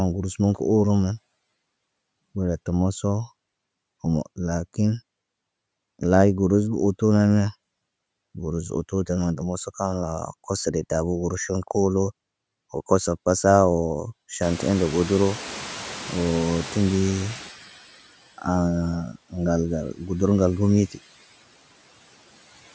gurus mom kə oorom na. Wiletə mosoo wo mo laakin laay gurusbu utu naane. Gurus utu tə naŋg mos kaaŋga koso de tabo guruʃuŋg koolo. Woo koso kusaa woo, ʃaantə indi guduru. Woo tindii, ŋgal gal guduru ŋgal gumyiti.